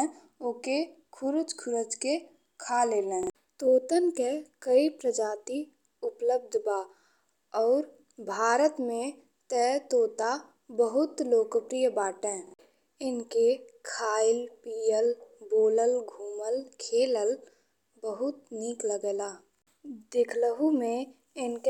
ओकर खुरच-खुरच के खा लेले। तोतान के कई प्रजाति उपलब्ध बा और भारत में ते तोता बहुत लोकप्रिय बाटे। एनके खाइल, पियाल, बोलाल, घूमाल, खेलाल बहुत नीक लागेला। देखलहु में एनके